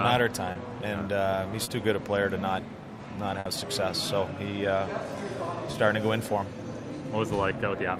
back? Matter time, and uh, he's too good a player to not not have success. So he uh, starting to go in for him. What was it like with the